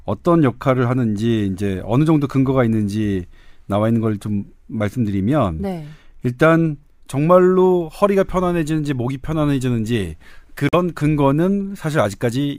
어떤 역할을 하는지 이제 어느 정도 근거가 있는지 나와 있는 걸 좀 말씀드리면 네. 일단 정말로 허리가 편안해지는지 목이 편안해지는지 그런 근거는 사실 아직까지